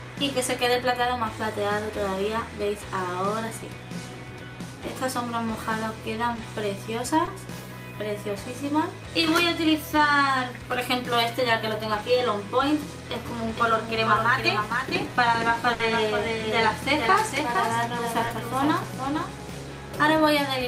y que se quede plateado más plateado todavía, veis ahora sí estas sombras mojadas quedan preciosas, preciosísimas. Y voy a utilizar, por ejemplo, este ya que lo tengo aquí, el On Point. Es como un color crema mate para debajo de, las cejas, para dar luz a esta zona. Ahora voy a